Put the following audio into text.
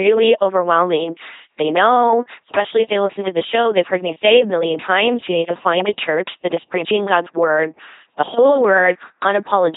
really overwhelming. They know, especially if they listen to the show, they've heard me say a million times you need to find a church that is preaching God's word the whole word